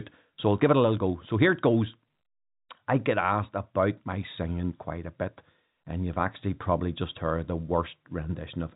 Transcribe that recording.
So I'll give it a little go. So here it goes. I get asked about my singing quite a bit, and you've actually probably just heard the worst rendition of